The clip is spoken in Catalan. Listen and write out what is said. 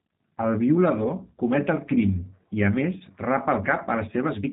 El violador comet el crim i a més rapa el cap a les seves